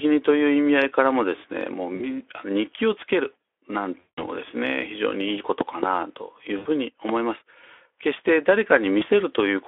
にという意味合いからもですね、もう日記をつけるなんてもですね、非常にいいことかなというふうに思います。決して誰かに見せるというこ